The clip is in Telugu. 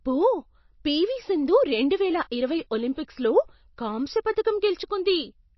పీవీ సింధు రెండువేల ఇరవై ఒలింపిక్స్లో కాంస్య పతకం గెలుచుకుంది.